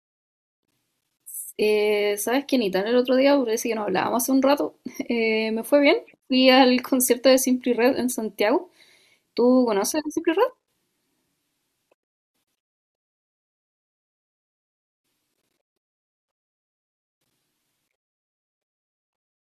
Eh, ¿sabes qué, Nitán? El otro día, parece que nos hablábamos hace un rato, eh, me fue bien. Fui al concierto de Simply Red en Santiago. ¿Tú conoces a Simply Red?